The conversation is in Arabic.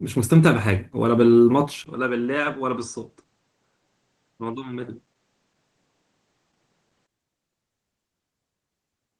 مش مستمتع بحاجه ولا بالماتش ولا باللعب ولا بالصوت الموضوع ممل